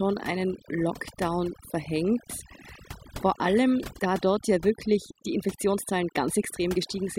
schon einen Lockdown verhängt. Vor allem, da dort ja wirklich die Infektionszahlen ganz extrem gestiegen